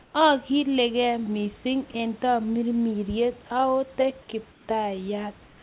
Ogilge mising' eng' tamirmiriet ,oote Kiptaityat.